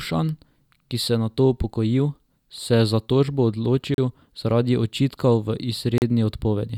Sušanj, ki se je nato upokojil, se je za tožbo odločil zaradi očitkov v izredni odpovedi.